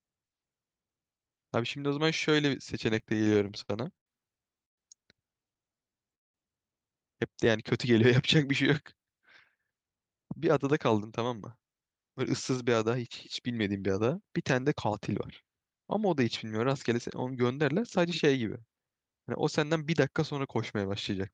Abi şimdi o zaman şöyle bir seçenekle geliyorum sana. Hep de yani kötü geliyor. Yapacak bir şey yok. Bir adada kaldın tamam mı? Böyle ıssız bir ada. Hiç, hiç bilmediğin bir ada. Bir tane de katil var. Ama o da hiç bilmiyor. Rastgele sen- onu gönderler. Sadece şey gibi. Hani o senden bir dakika sonra koşmaya başlayacak